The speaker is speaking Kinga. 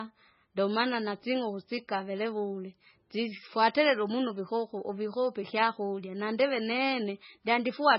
ndomana nasing'o ukusikavele vule. Sizifuatilile umunu vikuku uvikupa ikyakurya nandive nene, ndyandifwata